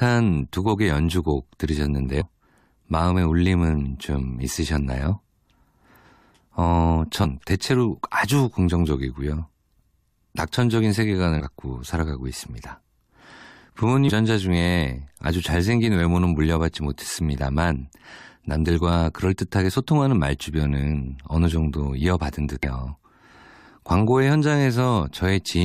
제작한 두 곡의 연주곡 들으셨는데요. 마음의 울림은 좀 있으셨나요? 어, 저는 대체로 아주 긍정적이고요. 낙천적인 세계관을 갖고 살아가고 있습니다. 부모님의 유전자 중에 아주 잘생긴 외모는 물려받지 못했습니다만 남들과 그럴듯하게 소통하는 말주변은 어느 정도 이어받은 듯해요. 광고의 현장에서 저의 지인